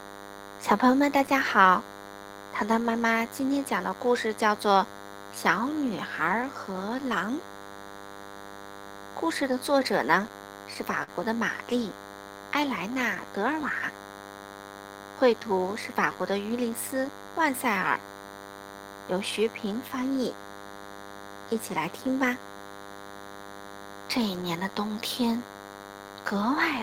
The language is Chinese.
小朋友们，大家好！糖糖妈妈今天讲的故事叫做《小女孩和狼》。故事的作者呢是法国的玛丽·埃莱娜·德尔瓦，绘图是法国的于利斯·万塞尔，由徐平翻译。一起来听吧。这一年的冬天格外